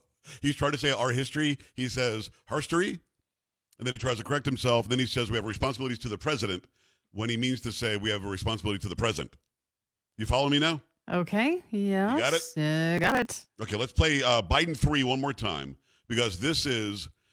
he's trying to say our history. He says history, and then he tries to correct himself. And then he says we have responsibilities to the president when he means to say we have a responsibility to the present. You follow me now? Okay. Yeah. Got it. Uh, got it. Okay. Let's play uh, Biden three one more time because this is